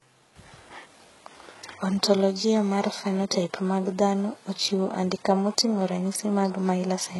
Ontologia mar phenotype mag dhano ochiwo andika moting`o ranyisi mag Miller